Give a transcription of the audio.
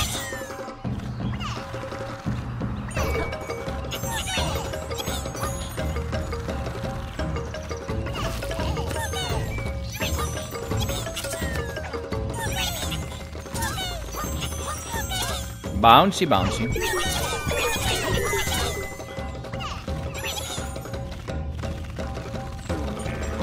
Bouncy, bouncy.